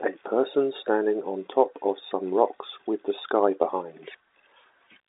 A person standing on top of some rocks with the sky behind.